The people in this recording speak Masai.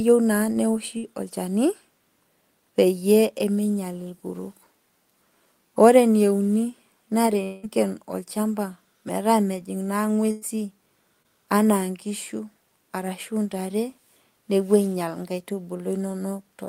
naa neoshi olchani peyie emeinyal irkuruk. Ore nieuni naa tininken olchamba metaa mejing' naa ng'uesi anaa nkishu arashu ntare nepuo ainyal inkaitubulu inonok